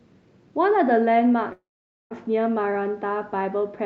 what are the landmarks near Maranatha Bible